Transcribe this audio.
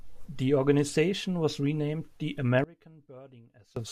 The organization was renamed the American Birding